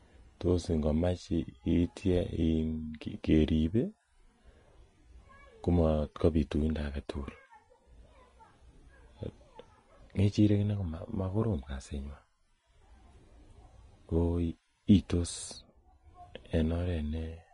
ngomach ityach kerib ih komatkobit uindo aketugul ng'echirek inei komakorom kasit nywan ko iytos en oret